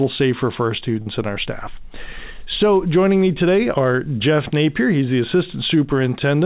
safer for our students and our staff. So, joining me today are Jeff Napier. He's the Assistant Superintendent